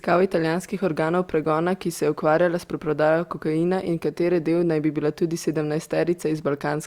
preiskavo italijanskih organov pregona, ki se je ukvarjala s preprodajo kokaina in katere del naj bi bila tudi sedemnajsterica iz Balkanskega